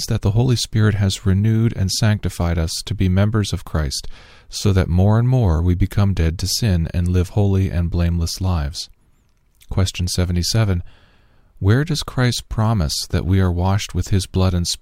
that the Holy Spirit has renewed and sanctified us to be members of Christ, so that more and more we become dead to sin and live holy and blameless lives. Question 77. Where does Christ promise that we are washed with his blood and